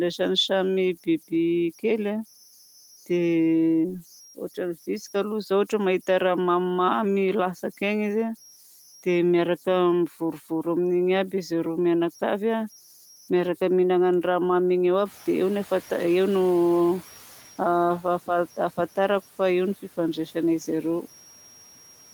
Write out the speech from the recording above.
samy bibikely ohatran'ny vitsika aloha zao rehefa mahita raha mamimamy latsaka eny izy dia miaraka mivorivory amin'iny aby izy reo mianankavy a miaraka mihinana ny raha mamy igny aby dia eo no ahafantarako fa eo no fifandraisan'izy ireo.